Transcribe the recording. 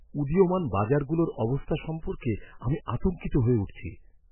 উদীয়মান বাজারগুলোর অবস্থা সম্পর্কে আমি আতঙ্কিত হয়ে উঠছি।